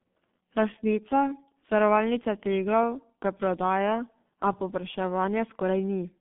Lastnica, Zavarovalnica Triglav, ga prodaja, a povpraševanja skoraj ni.